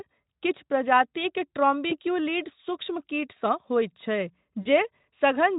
किछु प्रजातिक ट्रॉम्बिक्युलिड सूक्ष्म कीटसँ होइत छै जे सघन